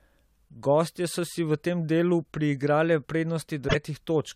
Gostje so si v tem delu priigrale prednost devetih točk.